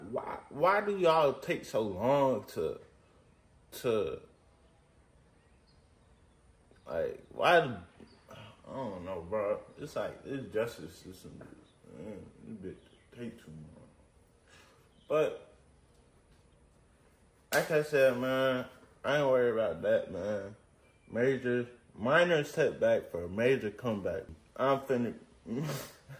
why, why do y'all take so long to, to, like, why, I don't know, bro. It's like, this justice system, man, this bitch take too long. But, like I said, man, I ain't worried about that, man. Major Minor setback for a major comeback. I'm finna.